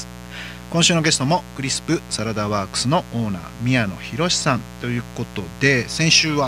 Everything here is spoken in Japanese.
す今週のゲストもクリスプサラダワークスのオーナー宮野博さんということで先週は